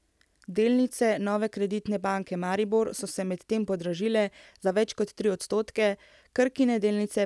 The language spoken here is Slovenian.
Delnice Nove Kreditne banke Maribor so se medtem podražile za več kot tri odstotke, Krkine delnice